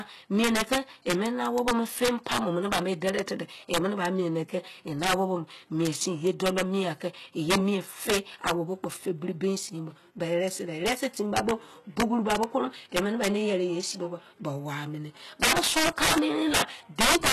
mien ne ke ene wobo bo mofe mo paimo direct de emene ba mien ne ke ene wobo mo mien sin iye dolo mien ake iye mien fe awobo gbo fe bri be mo sin ba rese de. Rese timi ba bo buboru ba bo koro, emene ba ene yere iyobo se be ba uwu amune. Ba bo sonrun kere mo erin la me dein ba